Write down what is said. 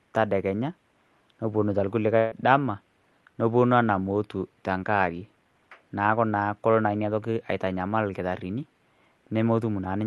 tedekenya nepuonita irkulilae dama nepuonu omeetu tenkaaarie neeku naa kelo naa inatoki aitanyamal irkitarini nemetum naa